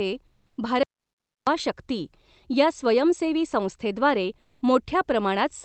भारतीय शक्ती या स्वयंसेवी संस्थेद्वारे मोठ्या प्रमाणात